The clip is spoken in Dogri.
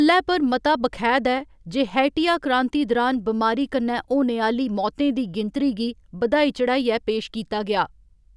गल्लै पर मता बखैध ऐ जे हैटीया क्रांति दुरान बमारी कन्नै होने आह्‌ली मौतें दी गिनतरी गी बधाई चढ़ाइयै पेश कीता गेआ।